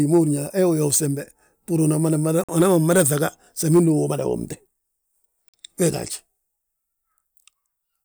wi ma wee wi uyoof sembe, bbúru umana mada ŧaga. Samindi umada womte we gaaj,